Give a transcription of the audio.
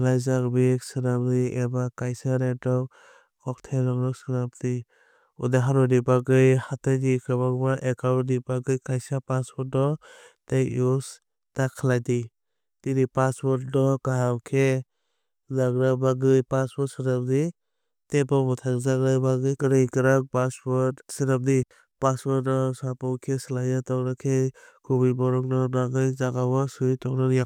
swlaijak mix swnamdi eba kaisa random kokthairokno swnamdi. Udhahoron ni bagwi hathai kwbangma account ni bagwi kaisa password no tei use ta khlai di. Nini password no kaham khe nangna bagwi password swnamdi. Teibo mwthangjakna bagwi kwnwi kwrwng password swnamdi. Password no sapung khe swlaiwi tongna khe kubui borok no nangnai jagao swiwi tongmani yakarwi